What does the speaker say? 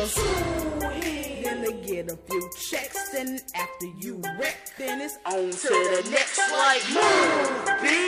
Then they get a few checks, and after you wreck, then it's on to the next. Like move, bitch.